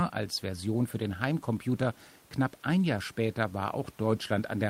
als Version für den Heimcomputer, knapp ein Jahr später war auch Deutschland an der